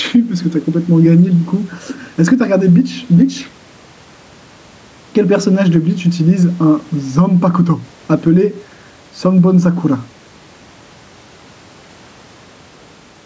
parce que t'as complètement gagné du coup. Est-ce que t'as regardé Bleach? Bleach? Quel personnage de Bleach utilise un Zanpakuto appelé Sanbon Sakura?